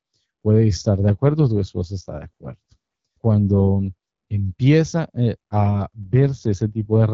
puede estar de acuerdo, tu esposo está de acuerdo. Cuando empieza eh, a verse ese tipo de